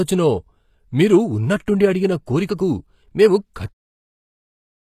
ఆలోచనో! మీరు ఉన్నట్టుండి అడిగిన కోరికకు మేము ఖచ్చితంగా సర్దుబాటు